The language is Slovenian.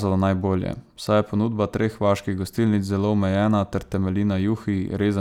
najbolje, saj je ponudba treh vaških gostilnic zelo omejena ter temelji na juhi,